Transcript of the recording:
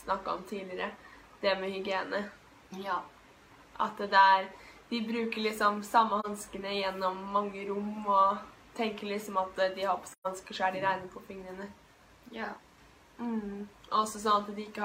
snakka om tidligere, det med hygiene. Ja. At det der De bruker liksom samme hanskene gjennom mange rom og tenker liksom at eh, de har på seg hansker, så er de reine på fingrene. Ja. Mm. Også sånn at de ikke